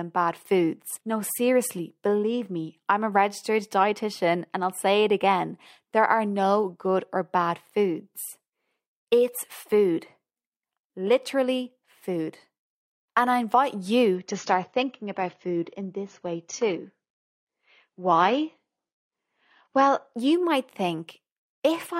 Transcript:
and bad foods. No, seriously, believe me, I'm a registered dietitian and I'll say it again. There are no good or bad foods. It's food. Literally, food. And I invite you to start thinking about food in this way too. Why? Well, you might think if I